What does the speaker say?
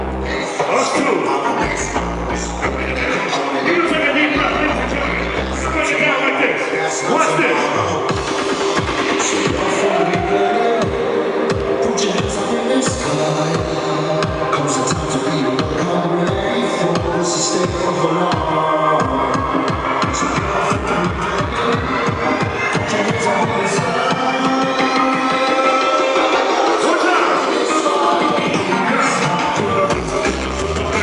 You take a deep breath. it out like this. Watch this. Put your hands up in the sky.